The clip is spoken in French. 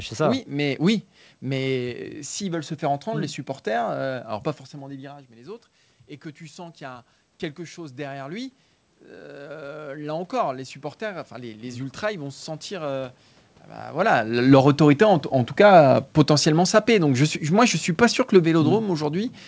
c'est ça Oui, mais oui, mais s'ils veulent se faire entendre, les supporters, euh, alors pas forcément des virages, mais les autres, et que tu sens qu'il y a quelque chose derrière lui, euh, là encore, les supporters, enfin les, ultras, ils vont se sentir, euh, ah bah voilà, leur autorité en, tout cas potentiellement sapée. Donc je moi, je suis pas sûr que le Vélodrome mm. aujourd'hui